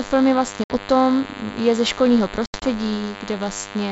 film je vlastně tom, je ze školního prostředí, kde vlastně